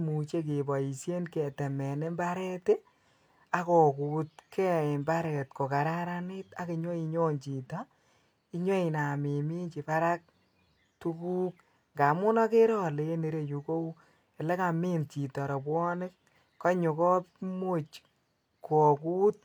cheimuche keboishen keteken imbaret ak kokutke imbaret kokararanit ak inyoinyon chito inyoinam iminchi barak tukuk ng'amun okere olee en ireyu Kou elekamin chito robwonik, konyo komuch kokut